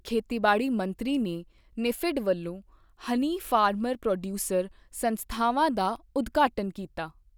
ਖੇਤੀਬਾੜੀ ਮੰਤਰੀ ਨੇ ਨੇਫ਼ੇਡ ਵੱਲੋਂ ਹਨੀ ਫਾਰਮਰ ਪ੍ਰੋਡਯੂਸਰ ਸੰਸਥਾਵਾਂ ਦਾ ਉਦਘਾਟਨ ਕੀਤਾ